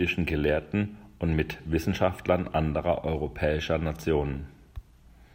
indischen Gelehrten und mit Wissenschaftlern anderer europäischer Nationen.